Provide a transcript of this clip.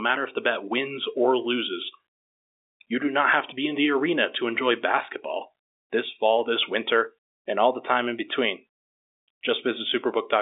matter if the bet wins or loses. You do not have to be in the arena to enjoy basketball this fall, this winter, and all the time in between. Just visit superbook.com